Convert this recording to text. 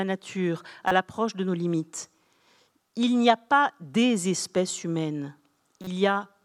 nature, à l'approche de nos limites. Il n'y a pas des espèces humaines, il y a